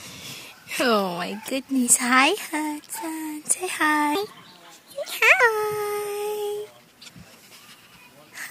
Oh my goodness. Hi, Hudson. Say hi.